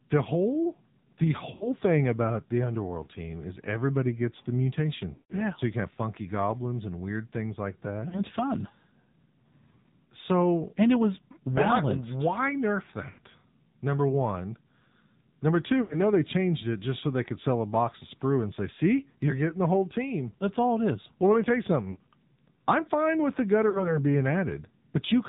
The whole the whole thing about the underworld team is everybody gets the mutation Yeah. So you can have funky goblins and weird things like that. it's fun. So and it was balanced. Why, why nerf that? Number one. Number two, know they changed it just so they could sell a box of sprue and say, "See, you're getting the whole team." That's all it is. Well, let me tell you something. I'm fine with the gutter being added, but you could